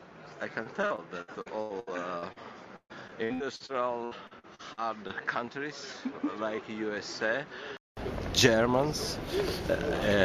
I can tell that all uh, industrial hard countries like USA, Germans, uh,